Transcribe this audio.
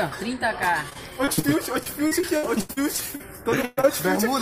ó. 30k. Outfield, outfield aqui, ó. Outfield. Todo mundo é outfield Bermuda